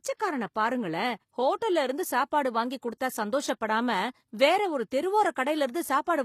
பிச்சைக்காரன பாருங்களேன், ஹோட்டல்ல இருந்து சாப்பாடு வாங்கிக் கொடுத்தா சந்தோஷப்படாம வேற ஒரு தெருவோரக் கடையில இருந்து சாப்பாடு